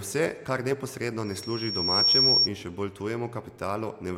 vse, kar neposredno ne služi domačemu in še bolj tujemu kapitalu,